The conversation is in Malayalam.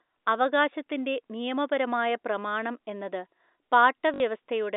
അവകാശത്തിന്റെ നിയമപരമായ പ്രമാണം എന്നത് പാട്ടവ്യവസ്ഥയുടെ